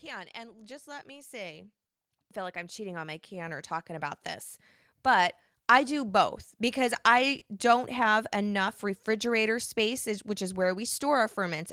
can. And just let me say, I feel like I'm cheating on my canner talking about this, but I do both because I don't have enough refrigerator space, which is where we store our ferments